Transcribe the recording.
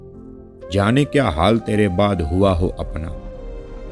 جانے کیا حال تیرے بعد ہوا ہو اپنا